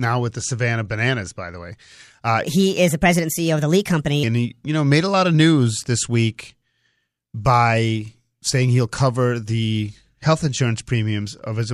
now with the Savannah Bananas, by the way. Uh, he is the president and CEO of the Lee Company, and he, you know, made a lot of news this week by saying he'll cover the health insurance premiums of his